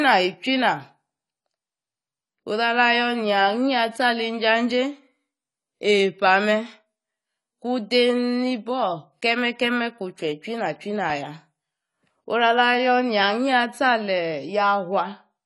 na itui na oru ala yoor ni ya yatse alinjajei eipa me ku nu dei ni boor keme keme kunu tsue tchui na tchui na ya oru a la yoor neyi ayoor yastse ali yafua